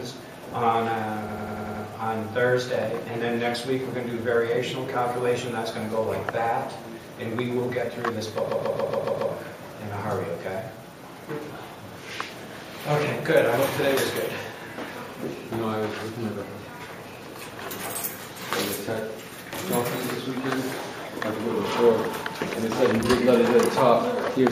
on, uh, on Thursday. And then next week, we're going to do variational calculation. That's going to go like that. And we will get through this book in a hurry, okay? Okay, good. I hope today was good. No, I was looking at the tech conference this weekend. I could before. And it said did let it at the top, here's